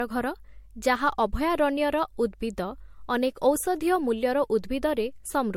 ଘର' ଯାହା ଅଭୟାରଣ୍ୟର ଉଦ୍ଭିଦ ଅନେକ ଔଷଧୀୟ ମୂଲ୍ୟର ଉଦ୍ଭିଦରେ